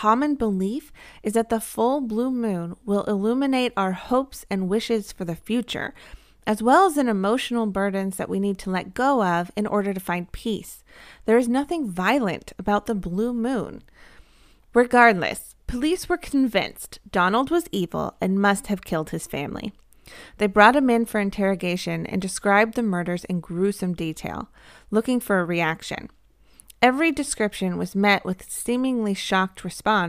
common belief is that the full blue moon will illuminate our hopes and wishes for the future, as well as an emotional burdens that we need to let go of in order to find peace. There is nothing violent about the blue moon. Regardless, police were convinced Donald was evil and must have killed his family. They brought him in for interrogation and described the murders in gruesome detail, looking for a reaction. Every description was met with seemingly shocked response